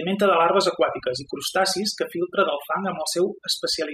S'alimenta de larves aquàtiques i crustacis que filtra del fang amb el seu especialitzat